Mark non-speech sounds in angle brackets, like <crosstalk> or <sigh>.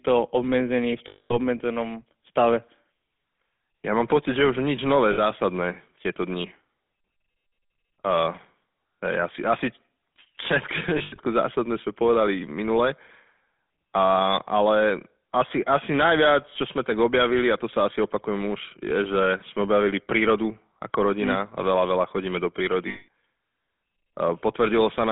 týchto obmedzení, v obmedzenom stave? Ja mám pocit, že už nič nové zásadné tieto dni. Uh, hey, asi, asi všetko, <laughs> všetko zásadné sme povedali minule, a, ale asi, asi najviac, čo sme tak objavili, a to sa asi opakujem už, je, že sme objavili prírodu ako rodina mm. a veľa, veľa chodíme do prírody. Uh, potvrdilo sa